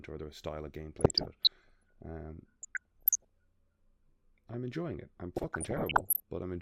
or other style of gameplay to it. Um, I'm enjoying it. I'm fucking terrible but I'm